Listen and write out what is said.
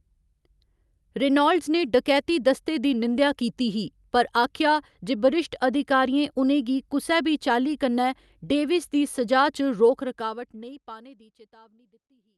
Reynolds ने डकैती दस्ते दी निंदेआ कीती ही, पर आखेआ जे बरिश्ठ अधिकारियें उ'नें गी कुसै बी चाल्ली कन्नै डेविस दी स'जा च रोक रकावट नेईं पाने दी चेतावनी दित्ती ही।